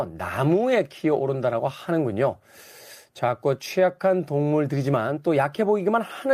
나무에 기어 오른다라고 하는군요. 작고 취약한 동물들이지만 또 약해 보이기만 하는